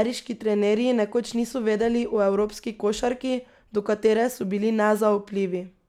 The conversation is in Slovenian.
Ameriški trenerji nekoč niso vedeli o evropski košarki, do katere so bili nezaupljivi.